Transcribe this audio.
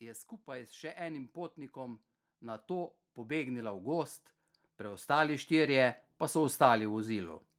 je skupaj s še enim potnikom nato pobegnila v gozd, preostali štirje pa so ostali v vozilu.